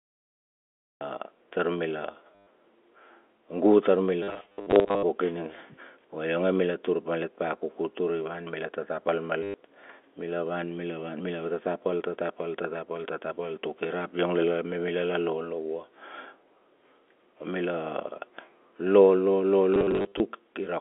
a taur mila gu tar mila vok a vok ininge. Vua yonge mila tur malet pa kukutur. ivan mila tatapal malet yong lmala van mila van, mila va tatapal tatapal tatapal tatapal tuk irap yong lala me mila la lolo vua. Mila lolo lolo tuk i